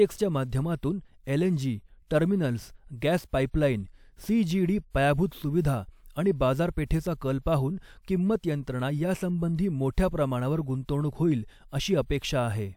माध्यमातून LNG, terminals, gas pipeline, CGD पायाभूत सुविधा आणि बाजारपेठेचा कल पाहून किंमत यंत्रणा यासंबंधी मोठ्या प्रमाणावर गुंतवणूक होईल, अशी अपेक्षा आहे.